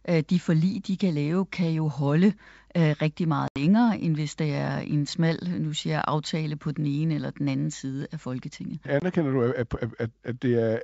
De forlig, de kan lave, kan jo holde rigtig meget længere, end hvis det er en smal, nu siger jeg, aftale på den ene eller den anden side af Folketinget. Anerkender du, at, at, at, at, det er,